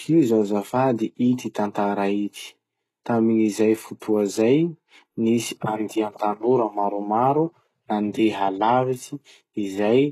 Tohizo azafdy ity tantara ity: tamin'izay fotoa zay, nisy andia tanora maromaro nandeha lavitsy izay